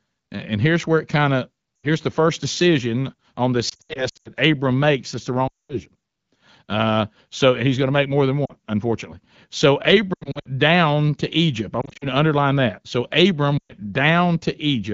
And here's where it kind of here's the first decision on this test that Abram makes. It's the wrong decision. Uh, so he's going to make more than one, unfortunately. So Abram went down to Egypt. I want you to underline that. So Abram went down to Egypt